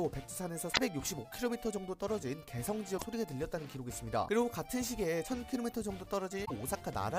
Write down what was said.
백두산에서 465km 정도 떨어진 개성 지역에서 소리가 들렸다는 기록이 있습니다. 그리고 같은 시기에 1000km 정도 떨어진 일본 오사카 나라